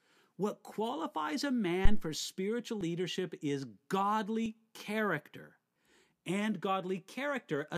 What qualifies a man for spiritual leadership is godly character and godly character